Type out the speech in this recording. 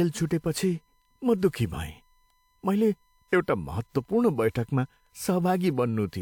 rail छुटेपछि म दुखी भएँ, मैले एउटा महत्त्वपूर्ण बैठकमा सहभागी बन्नु